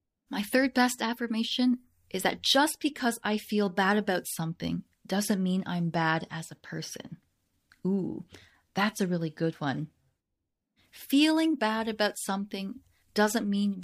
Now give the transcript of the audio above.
My third best affirmation is that just because I feel bad about something doesn't mean I'm bad as a person. Ooh, that's a really good one. Feeling bad about something doesn't mean